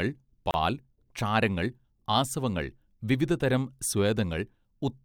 പാൽ ക്ഷാരങ്ങൾ ആസവങ്ങൾ വിവിധതരം സ്വേദങ്ങൾ